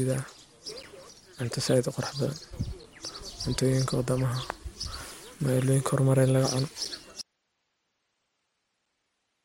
jedaaa cunta zaid u qurux badan, cuntada waa qayb muhiim ah oo ka mid ah cunnooyinka laga